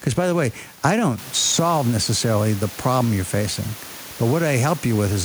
Because, by the way, I don't solve necessarily the problem you're facing, but what I help you with is